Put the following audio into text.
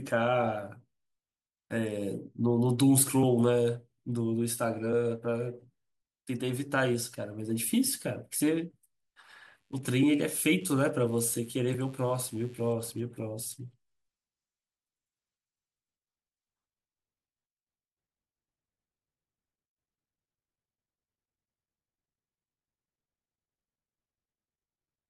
ficar no, no doom scroll, né? Do, do Instagram, pra tentar evitar isso, cara. Mas é difícil, cara. Porque você- o trem, ele é feito, né, pra você querer ver o próximo, e o próximo, e o próximo.